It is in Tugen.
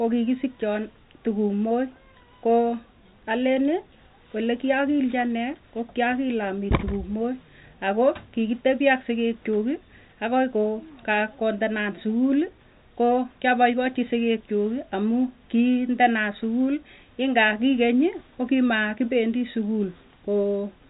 kokikisikchon tukumoi koo aleni, olekiagilchi anee. Ko kiagil amii tukumoia ako kikitebi ak sigik chuk i agoi ko kla kondanat sukul ko kaboibochi sikik chuk` amu kindena sukul. inga kikeny ko kimaa kipendi sukul. ko